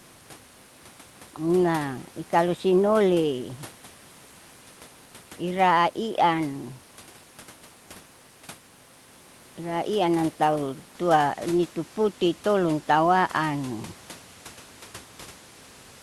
muna ikalo sinoli iraa i'an. iraa i'annan tahu tuanituputi tolun tawaan